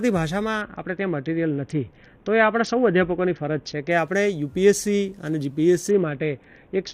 ભાષામાં આપણે ત્યાં મટીરિયલ નથી તો એ આપણા સૌ અધ્યાપકોની ફરજ છે કે આપણે યુપીએસસી અને જીપીએસસી માટે એક